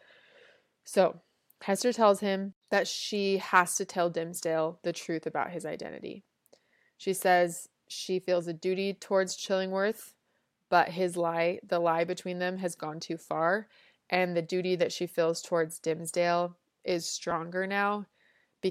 So Hester tells him that she has to tell Dimmesdale the truth about his identity. She says she feels a duty towards Chillingworth, but his lie, the lie between them, has gone too far and the duty that she feels towards Dimmesdale is stronger now